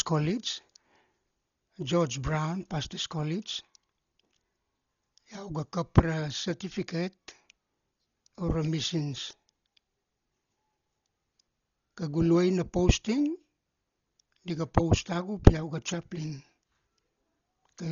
College, George Brown Pastors College, iau ga kap ra certificate, ure ra Missions. Kaugu luaina posting, di ga post tagu pi iauga Chairplain, kai